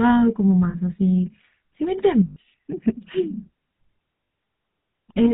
privado, como más así, ¿sí me entiendes?